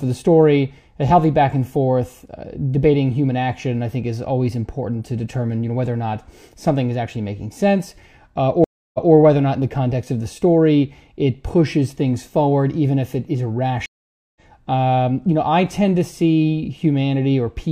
for the story. A healthy back and forth uh, debating human action, I think, is always important to determine you know whether or not something is actually making sense, uh, or whether or not in the context of the story it pushes things forward, even if it is irrational. Um, you know, I tend to see humanity or